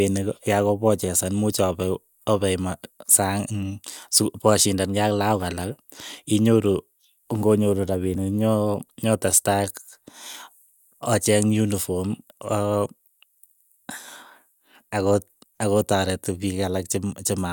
rapinik yakopochesan, imuch ope- ope emot saang, si poshindaen kei ak lakook alak inyoru ko ng'onyoru rapinik nyo- ootestai ocheng unifom oo, akot akotaret piik alak che